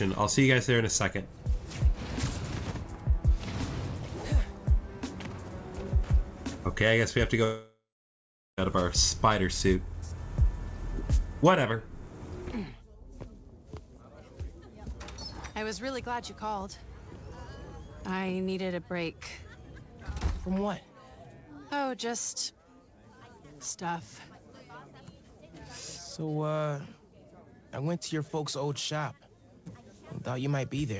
I'll see you guys there in a second. Okay, I guess we have to go out of our spider suit. Whatever. I was really glad you called. I needed a break. From what? Oh, just stuff. So, uh, I went to your folks' old shop. Thought you might be there.